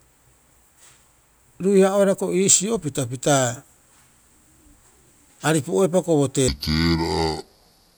ruiha'oehara iisiopita pita aripu'oepa hioko'i bo teeteera'a